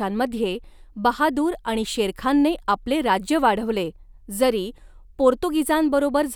वर्षांमध्ये, बहादूर आणि शेरखानने आपले राज्य वाढवले, जरी पोर्तुगीजांबरोबर